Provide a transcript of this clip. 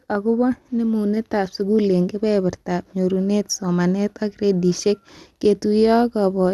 akobo nemunetab skul eng kebebertaab nyorunet somanet ak gradishek ketuyo ak kaboteab